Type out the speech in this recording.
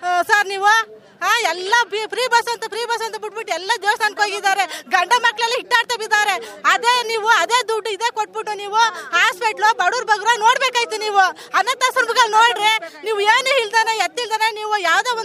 sir ನೀವು ಹಾಂ ಎಲ್ಲ ಬಿ ಫ್ರೀ ಬಸ್ ಅಂತ ಫ್ರೀ ಬಸ್ ಅಂತ ಬಿಟ್ಬಿಟ್ಟು ಎಲ್ಲ ದೇವಸ್ಥಾನಕ್ಕೆ ಹೋಗಿದ್ದಾರೆ ಗಂಡ ಮಕ್ಕಳೆಲ್ಲ ಹಿಟ್ಟಾಡ್ತಾ ಬಿದ್ದಾರೆ ಅದೇ ನೀವು ಅದೇ ದುಡ್ಡು ಇದೇ ಕೊಟ್ಬಿಟ್ಟು ನೀವು ಹಾಸ್ಪಿಟ್ಲು ಬಡವ್ರ ಬಗ್ರ ನೋಡ್ಬೇಕಾಯ್ತು ನೀವು ಅನಾಥಾಶ್ರಮಗಳು ನೋಡ್ರಿ ನೀವು ಏನು ಇಲ್ದಾನೆ ಎತ್ತಿಲ್ದಾನೆ ನೀವು ಯಾವುದೋ